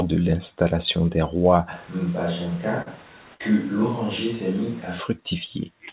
de l'installation des rois mpanjaka que l'oranger s'est mis à fructifier...